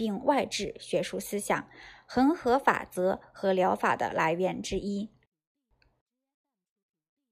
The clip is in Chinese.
病外治学术思想、恒合法则和疗法的来源之一。